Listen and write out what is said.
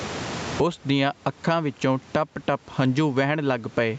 ਉਸ ਦੀਆਂ ਅੱਖਾਂ ਵਿਚੋਂ ਟੱਪ ਟੱਪ ਹੰਝੂ ਵਹਿਣ ਲਗ ਪਏ.